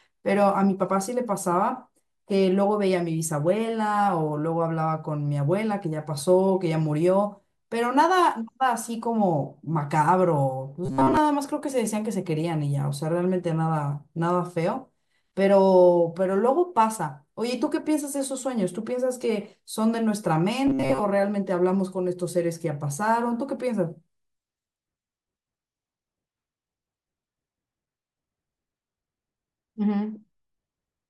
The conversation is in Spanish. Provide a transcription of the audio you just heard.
Pero a mi papá sí le pasaba que luego veía a mi bisabuela o luego hablaba con mi abuela que ya pasó, que ya murió. Pero nada, nada así como macabro. Pues no, nada más creo que se decían que se querían y ya. O sea, realmente nada, nada feo. Pero, pero luego pasa. Oye, ¿y tú qué piensas de esos sueños? ¿Tú piensas que son de nuestra mente o realmente hablamos con estos seres que ya pasaron? ¿Tú qué piensas? Ujú,